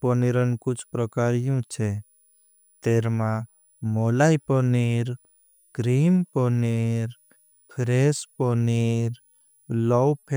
पनीरन कुछ प्रकारियूं छे। तेरमा मोलाई पनीर, क्रीम पनीर, फ्रेश पनीर, लोव